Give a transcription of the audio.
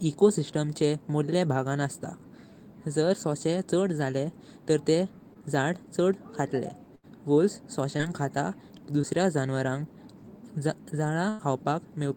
इकोसिस्टमाचे मोडलें बहागण हायात. जर सोचें छड जाले तर तेह झाडा छड कटली. वोळ्फ सोचें खातात की दुसऱ्या जानावरांझा झाडा खावपाक